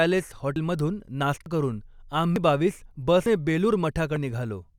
राजवाडा हॉटेलमधून नास्ता करून आम्ही बावीस बसने बेलूर मठाकडे निघालो.